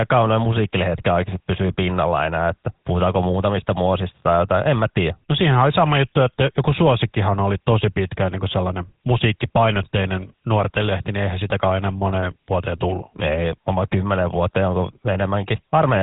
kauan musiikkilehetkään oikeasti pysyy pinnalla enää, että puhutaanko muutamista muosista tai jotain, en mä tiedä. No siinähän oli sama juttu, että joku suosikkihan oli tosi pitkään niin kuin sellainen musiikkipainotteinen nuorten lehti, niin eihän sitäkään enää moneen vuoteen tullut. Ei, oma kymmenen vuoteen, onko enemmänkin. Armeijan